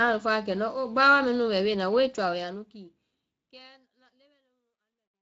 a fɔ wa kɛ ŋndɔ wo báwaa mɛ nunu kii. Kɛ ŋna- leŋ mɛɛ nu nu anu bɛ to